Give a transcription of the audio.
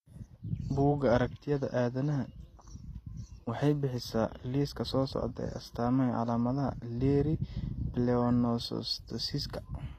Buugga Aragtiyaha Aadanahawaxay bixisaa liiska soo socda ee astamaha iyo calaamadaha Leri pleonosteosiska.